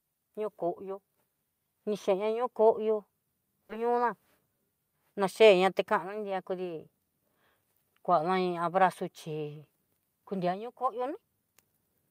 ñoo koyo ni chen nió koyoo niuna, na cheña tekanña kudii kuaña iin abrazo chí kudiaña koyó ni'i.